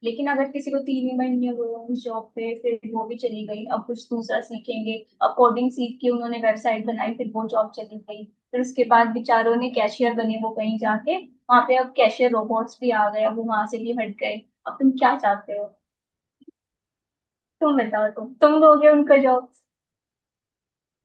लेकिन अगर किसी को तीन ही महीने हो गए उस जॉब पे फिर वो भी चली गई अब कुछ दूसरा सीखेंगे अब कोडिंग सीख के उन्होंने वेबसाइट बनाई फिर वो जॉब चली गई फिर उसके बाद बेचारों ने कैशियर बने वो कहीं जाके वहां पे अब कैशियर रोबोट्स भी आ गए अब वो वहां से भी हट गए अब तुम क्या चाहते हो तुम बताओ तुम तुम दोगे उनका जॉब